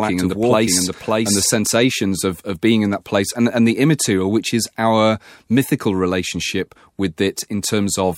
act of walking, and the place and the sensations of, of being in that place and, and the immaterial, which is our mythical relationship with it in terms of